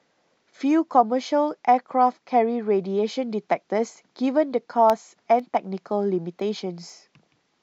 few commercial aircraft carry radiation detectors given the costs and technical limitations